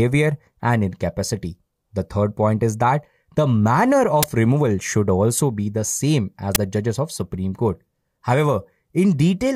and incapacity. The third point is that the manner of removal should also be the same as the judges of Supreme Court. However, in detail